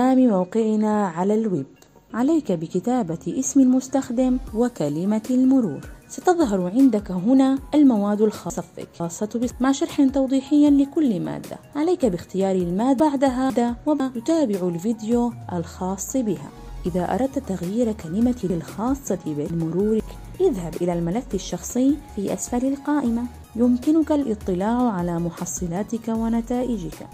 موقعنا على الويب عليك بكتابة اسم المستخدم وكلمة المرور ستظهر عندك هنا المواد الخاصة بصفك مع شرح توضيحي لكل مادة عليك باختيار المادة وبعدها تتابع الفيديو الخاص بها إذا أردت تغيير كلمة المرور الخاصة بك اذهب إلى الملف الشخصي في أسفل القائمة يمكنك الاطلاع على محصلاتك ونتائجك